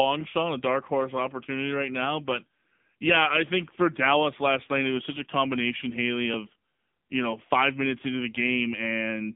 long shot, a dark horse opportunity right now. But yeah, I think for Dallas last night, it was such a combination, Hailey, of you know five minutes into the game and